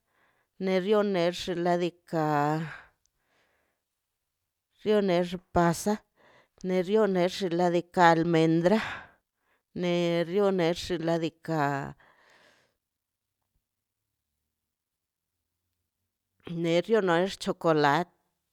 nerionex xin ladika xione xpasa nerionex xnaꞌ diikaꞌ almendra ne rionex xnaꞌ diikaꞌ nerionex chokolat